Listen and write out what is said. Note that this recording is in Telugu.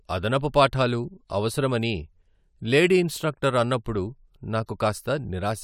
అదనపు పాఠాలు అవసరమని లేడీ ఇన్స్ట్రక్టర్ అన్నప్పుడు నాకు కాస్త నిరాశగా